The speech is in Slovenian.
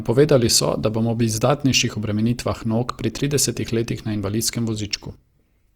Napovedali so, da bom ob izdatnejših obremenitvah nog pri trideset letih na invalidskem vozičku.